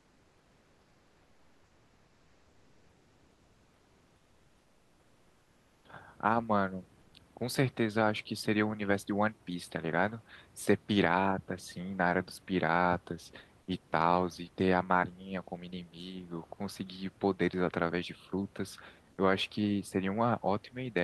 Ah, mano, com certeza acho que seria o universo de One Piece, tá ligado? Ser pirata, assim, na área dos piratas e tal, e ter a marinha como inimigo, conseguir poderes através de frutas. Eu acho que seria uma ótima ideia,